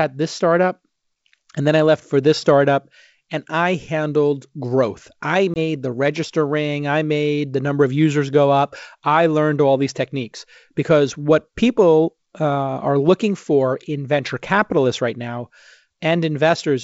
at this startup and then I left for this startup and I handled growth. I made the register ring, I made the number of users go up, I learned all these techniques because what people uh, are looking for in venture capitalists right now and investors